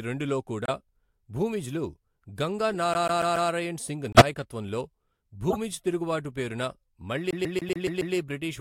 రెండులో కూడా భూమిజ్లు గంగా నారాయణ్ సింగ్ నాయకత్వంలో భూమిజ్ తిరుగుబాటు పేరున మళ్ళీ బ్రిటిష్